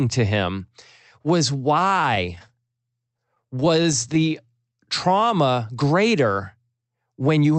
to him was why was the trauma greater when you